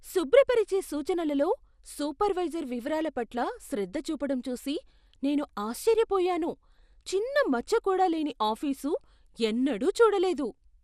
శుభ్రపరిచే సూచనలలో సూపర్వైజర్ వివరాల పట్ల శ్రద్ధ చూపడం చూసి నేను ఆశ్చర్యపోయాను. చిన్న మచ్చకూడా లేని ఆఫీసు ఎన్నడూ చూడలేదు!